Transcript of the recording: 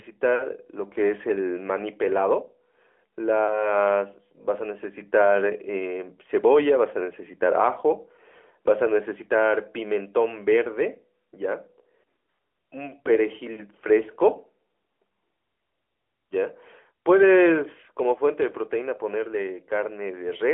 necesitar lo que es el maní pelado. Las, vas a necesitar eh, cebolla, vas a necesitar ajo, vas a necesitar pimentón verde, ¿ya? un perejil fresco, ¿ya? Puedes, como fuente de proteína, ponerle carne de res